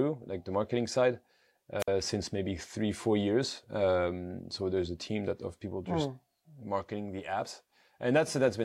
do like the marketing side uh, since maybe three four years um, so there's a team that of people just mm. marketing the apps and that's that's been